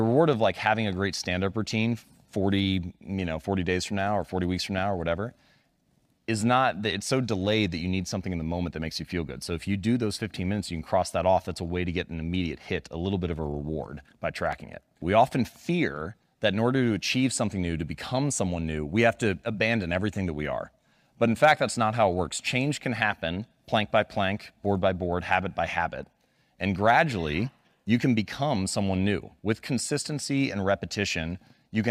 reward of like having a great stand-up routine 40, you know, 40 days from now or 40 weeks from now or whatever is not that it's so delayed that you need something in the moment that makes you feel good. So if you do those 15 minutes, you can cross that off. That's a way to get an immediate hit, a little bit of a reward by tracking it. We often fear that in order to achieve something new, to become someone new, we have to abandon everything that we are. But in fact, that's not how it works. Change can happen plank by plank, board by board, habit by habit. And gradually, you can become someone new. With consistency and repetition, you can